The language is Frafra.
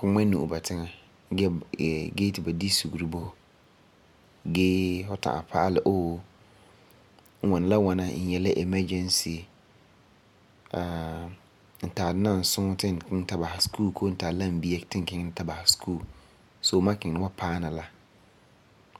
ŋmɛ la nu'o ba tiŋa gee yeti ba di sugeri bo fu. Bala, la ba di sugeri bo fu gee fu ka mi gee iŋɛ